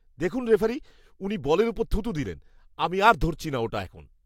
দেখুন রেফারি, উনি বলের ওপর থুথু দিলেন। আমি আর ধরছি না ওটা এখন!